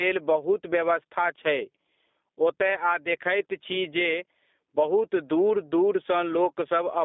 लेल बहुत व्यवस्था छै ओतय आ देखैत छी जे बहुत दूर दूरसँ लोकसब